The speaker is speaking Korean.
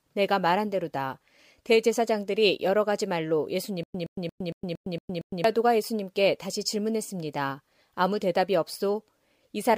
내가 말한 대로다. 대제사장들이 여러 가지 말로 예수님을 빌라도가 예수님께 다시 질문했습니다. 아무 대답이 없소? 이